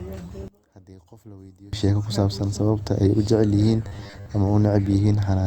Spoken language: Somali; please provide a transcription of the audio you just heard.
hadii qof laweydiyo sawabta ee u jecelyihin ama ee u necbyihin